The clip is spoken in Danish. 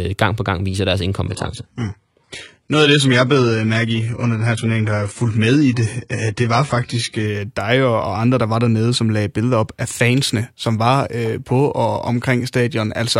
gang på gang, viser deres inkompetence. Mm. Noget af det, som jeg blev øh, mærke i under den her turnering, der har fulgt med i det, øh, det var faktisk øh, dig og andre, der var dernede, som lagde billeder op af fansene, som var på og omkring stadion. Altså,